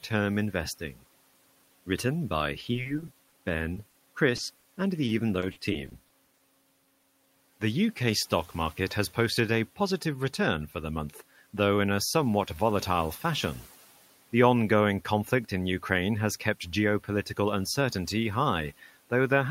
Term Investing. Written by Hugh, Ben, Chris, and the Evenlode team. The UK stock market has posted a positive return for the month, though in a somewhat volatile fashion. The ongoing conflict in Ukraine has kept geopolitical uncertainty high, though there